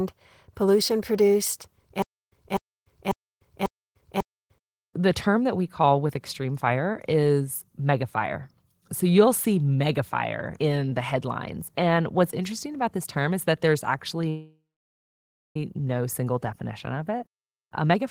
pollution produced, and The term that we call with extreme fire is megafire. So you'll see megafire in the headlines. And what's interesting about this term is that there's actually no single definition of it. A